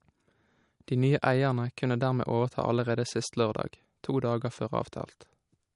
De nye eierne kunne dermed overta allerede sist lørdag, to dager før avtalt.